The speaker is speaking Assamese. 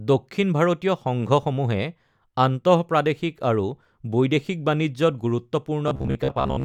দক্ষিণ ভাৰতীয় সংঘসমূহে আন্তঃপ্ৰাদেশিক আৰু বৈদেশিক বাণিজ্যত গুৰুত্বপূৰ্ণ ভূমিকা পালন